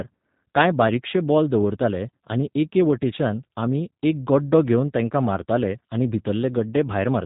कांय बारिकशे बॉल दवरताले आनी एके वटेच्यान आमी एक गड्डो घेवन तेंकां मारताले आनी भितल्ले गड्डे भायर